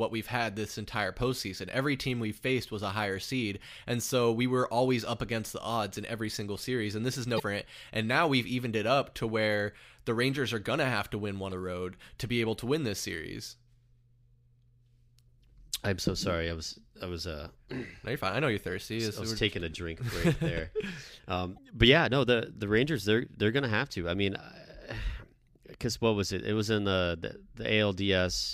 what we've had this entire postseason. Every team we faced was a higher seed, and so we were always up against the odds in every single series, and this is no different. And now we've evened it up to where the Rangers are going to have to win one the road to be able to win this series. I'm so sorry. I was I was uh. No, you're fine. I know you're thirsty. I was, I was taking a drink break there. um, but yeah, no, the the Rangers they're they're gonna have to. I mean, because what was it? It was in the, the, the ALDS